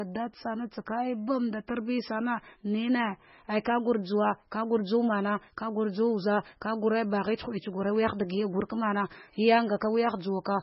dadasan tsa mbada ba tabiya sane nene kagur jumana vagur baghe tsa ju wuza ka gur bagh tsaghu tsagure wayah da yiah gur kamana yandka walyah juwa ka